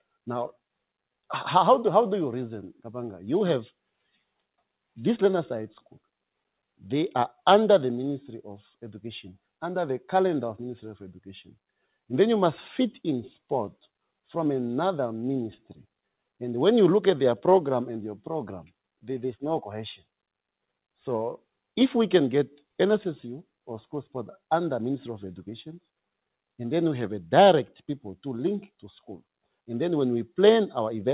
Now, how do, how do you reason, Kapanga? You have this learners side school. They are under the Ministry of Education, under the calendar of Ministry of Education. And then you must fit in sport from another ministry. And when you look at their program and your program, there is no cohesion. So if we can get NSSU or school sport under Ministry of Education, and then we have a direct people to link to school. And then when we plan our